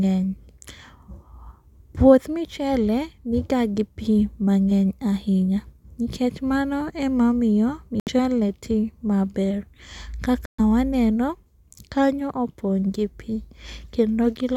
mang'eny. Puoth michele niga gi pii mang'eny ahinya nikech mano emamiyo michele tii maber. Kaka waneno kanyo opong' gi pii kendo